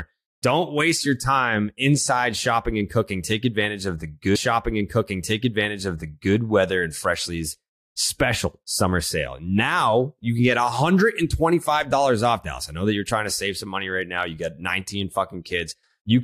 Don't waste your time inside shopping and cooking. Take advantage of the good weather and Freshly's special summer sale. Now you can get $125 off, Dallas. I know that you're trying to save some money right now. You got 19 fucking kids. You